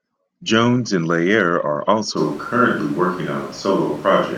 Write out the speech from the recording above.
Jones and Lallier are also currently working on solo projects.